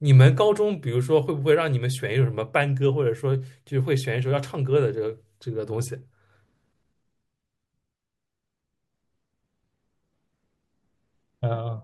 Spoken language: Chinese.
你们高中比如说会不会让你们选一首什么班歌，或者说就是会选一首要唱歌的这个这个东西？嗯，